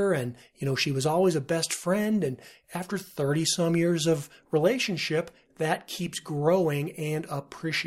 and, you know, she was always a best friend. And after 30 some years of relationship, that keeps growing and appreciating.